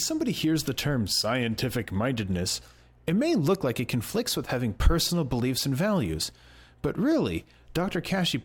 somebody hears the term scientific mindedness, it may look like it conflicts with having personal beliefs and values, but really, Dr. Kashey